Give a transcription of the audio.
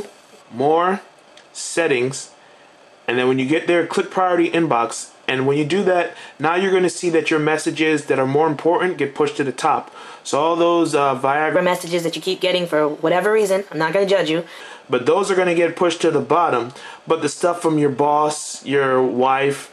more, settings, and then when you get there, click priority inbox. And when you do that, now you're going to see that your messages that are more important get pushed to the top. So all those uh, Viagra messages that you keep getting for whatever reason, I'm not going to judge you, but those are going to get pushed to the bottom. But the stuff from your boss, your wife,